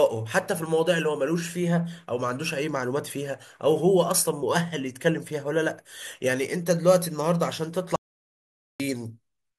ارائه حتى في المواضيع اللي هو ملوش فيها او ما عندوش اي معلومات فيها او هو اصلا مؤهل يتكلم فيها ولا لا يعني انت دلوقتي النهاردة عشان تطلع الدين